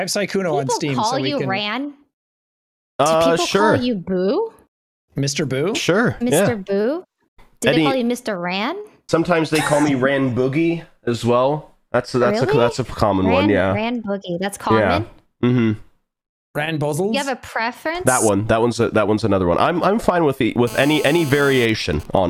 have Sykkuno on Steam, call so we you can. Ran. Do uh, people sure. call you Boo? Mr. Boo? Sure. Mr. Yeah. Boo? Did Eddie, they call you Mr. Ran? Sometimes they call me Ran Boogie as well. That's a, that's really? a that's a common Ran, one, yeah. Ran Boogie, that's common. Yeah. Mm-hmm. Ran Bozzles. You have a preference? That one. That one's a, that one's another one. I'm I'm fine with the with any any variation,